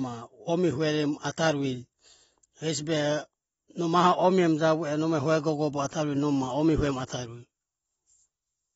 ma omie hueremu atarueje. E hesi behoho, nome aho omie emu javu ero no me hue gogogo bogo atarueje, nome ma omie hueremu atarauje.